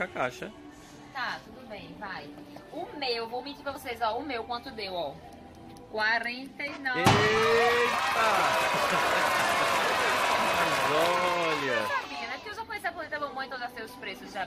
a caixa. Tá, tudo bem, vai. O meu, vou mentir pra vocês, ó. O meu quanto deu, ó. 49. Eita! Mas olha! muitos a seus preços, já